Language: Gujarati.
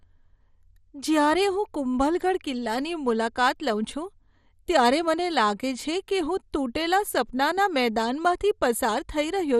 જ્યારે હું કુંભલગઢ કિલ્લાની મુલાકાત લઉં છું ત્યારે મને લાગે છે કે હું તૂટેલા સપનાના મેદાનમાંથી પસાર થઈ રહ્યો